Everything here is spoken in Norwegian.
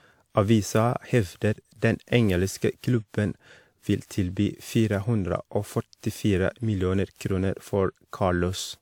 Avisa hevder den engelske klubben vil tilby 4 44 millioner kroner for Carlos.